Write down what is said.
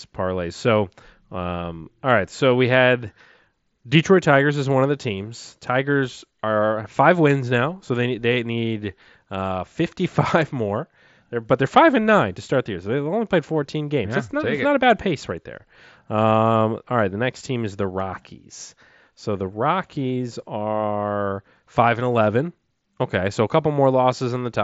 parlay so um, all right so we had detroit tigers is one of the teams tigers are five wins now so they, they need uh, 55 more. They're, but they're five and nine to start the year. So they've only played 14 games. Yeah, That's not, that's not a bad pace right there. Um, all right, the next team is the Rockies. So the Rockies are five and 11. Okay, so a couple more losses in the